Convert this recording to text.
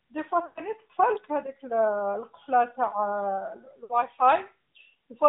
أحيانا تاني تطفالك هاديك ال- القفله تاع ال- الواي فاي، يجب